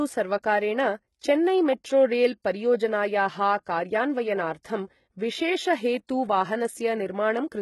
सर्वकारेण, Chennai metro rail परियोजनायाः कार्यान्वयनार्थं, विशेष हेतु वाहनस्य निर्माणं